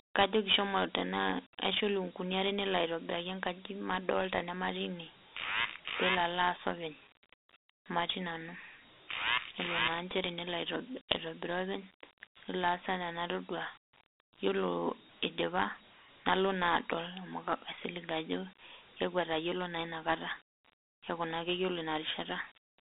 kaisho lukunkuni meshomo airobiraki enkaji madolita nematii ine ,pee elo alo aas openy matii nanu nelo aitobiraa openy nelo aas enaa enatodua ,yiolo eidipa nalo naa adol amu yiolo inakata kaisilig ajo etayiolo inakata keeku etayiolo ina rishata .